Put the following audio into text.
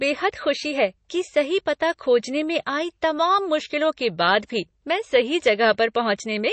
बेहद खुशी है कि सही पता खोजने में आई तमाम मुश्किलों के बाद भी, मैं सही जगह पर पहुंचने में